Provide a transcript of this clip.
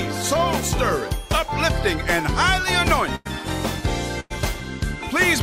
soul stirring, uplifting, and highly anointed. Please